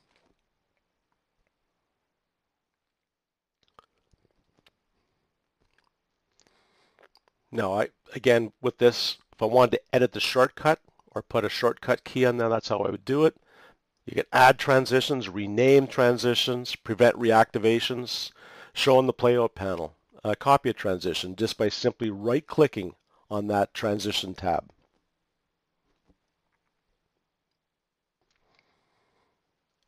No, I again, with this, if I wanted to edit the shortcut or put a shortcut key on there, that's how I would do it. You can add transitions, rename transitions, prevent reactivations, show on the playout panel, uh, copy a transition just by simply right-clicking on that transition tab.